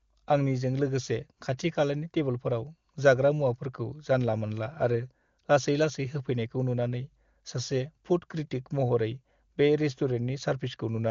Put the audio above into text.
आंनिजों लोगोसे खाथि-खालानि टेबोलफोराव जाग्रा मुवाफोरखौ जानला-मोनला आरो लासै-लासै होफैनायखौ नुनानै सासे फुड क्रिटिक महरै बे रेस्टुरेन्टनि सारभिसखौ